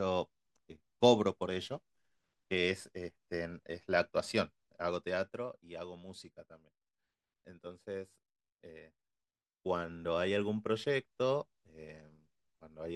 hecho eh, cobro por ello, que es, este, es la actuación. Hago teatro y hago música también. Entonces, eh, cuando hay algún proyecto, eh, cuando hay